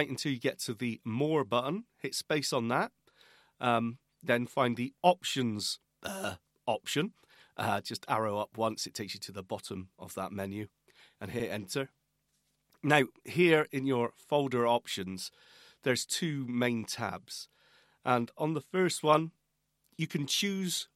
until you get to the more button, hit space on that, um, then find the options uh, option. Uh, just arrow up once, it takes you to the bottom of that menu and hit enter. Now, here in your folder options, there's two main tabs. And on the first one, you can choose